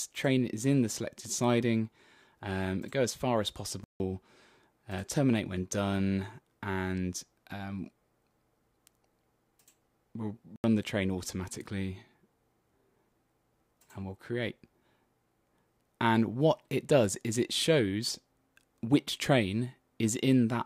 train is in the selected siding, um, go as far as possible, uh, terminate when done, and um, we'll run the train automatically and we'll create. And what it does is it shows which train is in that